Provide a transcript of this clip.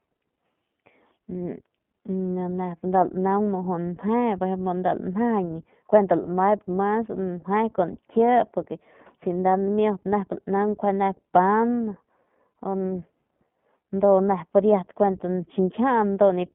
Nda naun mje mu nda lanjajaiñ kuent mas lmap mje con kie si nda lnaun dimiut pan ni biu nipo lanjajiñ